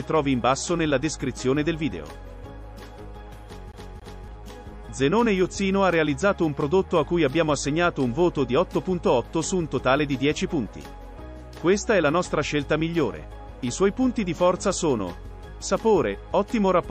trovi in basso nella descrizione del video. Zenone Iozzino ha realizzato un prodotto a cui abbiamo assegnato un voto di 8.8 su un totale di 10 punti. Questa è la nostra scelta migliore. I suoi punti di forza sono sapore, ottimo